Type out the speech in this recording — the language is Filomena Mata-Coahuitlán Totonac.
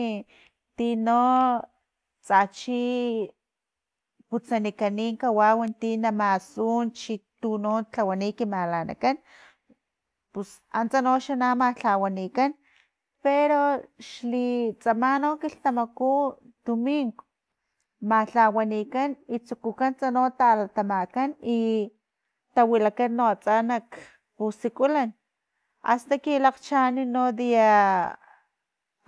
tino tsachi, putsanikani kawau tinamasu chi tuno lhawani ki malanakan pus antsa noxa ma lha wanikan pero xli tsama no kiltamaku tumink matlawanikan i tsikukantsa no talatamakan i tawilakan atsa nak pusikulan asta kilakgchaan no dia